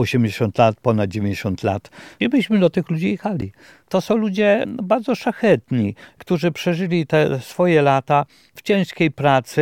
80 lat, ponad 90 lat. I myśmy do tych ludzi jechali. To są ludzie no, bardzo szlachetni, którzy przeżyli te swoje lata w ciężkiej pracy